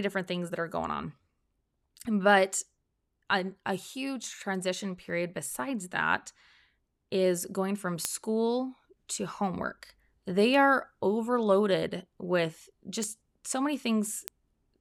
different things that are going on, but a, a huge transition period besides that is going from school to homework. They are overloaded with just so many things